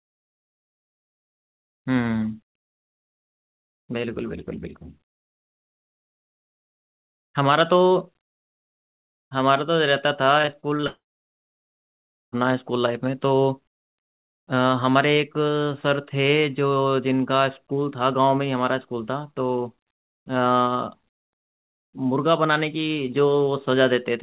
हम्म बिल्कुल बिल्कुल बिल्कुल हमारा तो हमारा तो रहता था स्कूल अपना स्कूल लाइफ में तो अ, हमारे एक सर थे जो जिनका स्कूल था गांव में ही हमारा स्कूल था तो अ, मुर्गा बनाने की जो वो सजा देते